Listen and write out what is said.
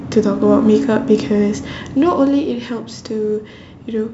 to talk about makeup because not only it helps to you know